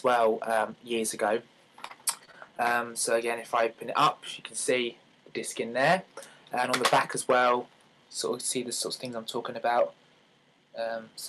well um, years ago. Um, so again, if I open it up, you can see the disc in there. And on the back as well, sort of see the sorts of things I'm talking about. Um, so